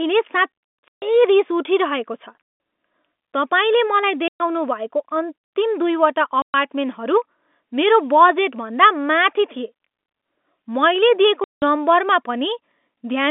अहिले साँच्चै रिस उठिरहेको छ। तपाईँले मलाई देखाउनुभएको अन्तिम दुई वटा अपार्टमेन्टहरू मेरो बजेटभन्दा माथि थिए। मैले दिएको नम्बरमा पनि ध्यान